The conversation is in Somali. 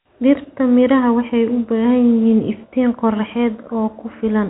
Dhirta miraha waxay u baahan yihiin iftiin qoraxeed oo ku filan.